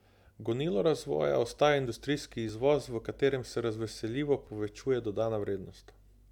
Gonilo razvoja ostaja industrijski izvoz, v katerem se razveseljivo povečuje dodana vrednost.